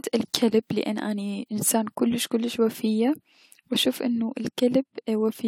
الكلب لأن اني انشانة كلش كلش وفية و اشوف انو اي- الكلي وفي